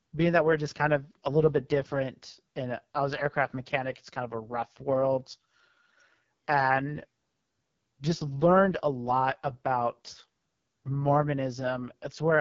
being that we're just kind of a little bit different. And I was an aircraft mechanic; it's kind of a rough world, and just learned a lot about Mormonism. It's where